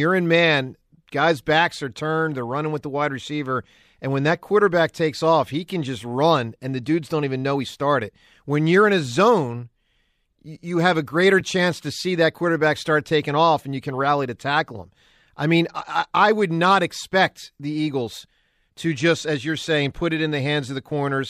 you're in man, guys' backs are turned, they're running with the wide receiver. And when that quarterback takes off, he can just run, and the dudes don't even know he started. When you're in a zone, you have a greater chance to see that quarterback start taking off, and you can rally to tackle him. I mean, I, I would not expect the Eagles to just, as you're saying, put it in the hands of the corners,